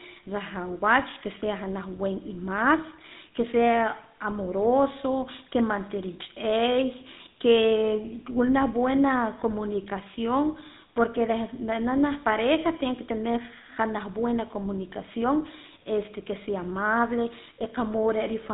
nrajaam wach ke sea janaj buen imaas ke sea amoroso ke man ti rich'eey ke wula janaj buena comunicación porke reh nre'nam janaj pareja tiene ke tener janaj buena comunicación este ke sea amable y qa' mood re'